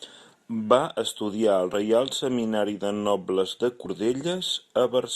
Va estudiar al Reial Seminari de Nobles de Cordelles a